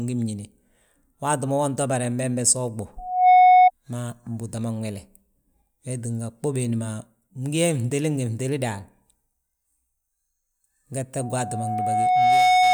ungi mñíne, waati ma wo nto baren be so uɓuu mma mbúutam a nwile. Wee tínga ɓuu biindi ma, bgí yaa ntili ngi ntili daal, ngette gwaati ma gdúba gí ngi ye gtili